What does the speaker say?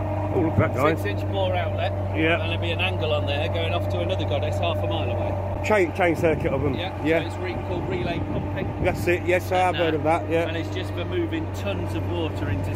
a uh, six inch bore outlet. Yeah. And there'll be an angle on there going off to another goddess half a mile away. Chain, chain circuit of them. Yeah, yeah. So it's re called relay pumping. That's it, yes, and, I have uh, heard of that, yeah. And it's just for moving tons of water into